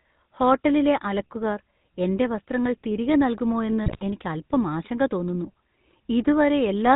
ഹോട്ടലിലെ അലക്കുക്കാർ എന്‍റെ വസ്ത്രങ്ങൾ തിരികെ നൽകുമോ എന്ന് എനിക്ക് അൽപ്പം ആശങ്ക തോന്നുന്നു. ഇതുവരെ, എല്ലാ